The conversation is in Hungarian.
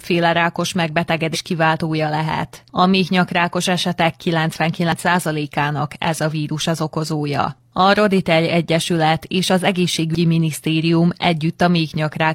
többféle rákos megbetegedés kiváltója lehet. A méhnyakrákos esetek 99%-ának ez a vírus az okozója. A Roditej Egyesület és az Egészségügyi Minisztérium együtt a méknyakrák